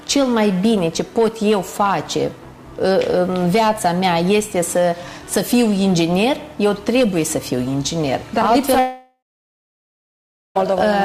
cel mai bine ce pot eu face ă, în viața mea este să, să fiu inginer, eu trebuie să fiu inginer. Dar lipsa Moldova?